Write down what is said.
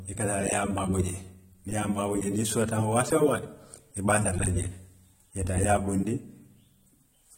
i ka taa le i ye a maabo jee niŋ i ye a maabo jee, niŋ i soolata a la waati woo waati, i be a tara la jee le, i ye taa i ye a bondi